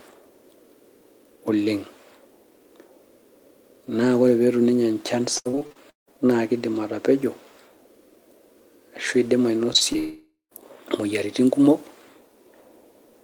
oleng naa kore petum ninye enchan sapuk naa keidim atapejo ashu eidim ainosie imoyiaritin kumok